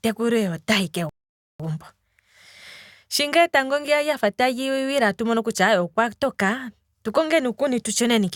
yaatekulu ye he otahi kegumbo, shi ngaa etango lyafa tali wiwile ngaye ote mono kutya okwa toka, tu kongeni uukuni tweeni